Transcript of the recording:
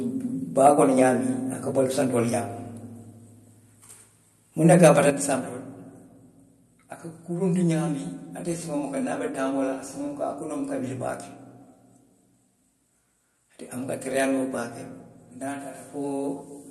baa kono ňaamaiŋ, a ka baluu santo wo ňaama. Muŋ ne ka a funtandi santo. a ka kuruntu ňaamiŋ. ate siŋo buka, a konoo buka deeba baake. a buka tariyaa noo baake. niŋ a taata fo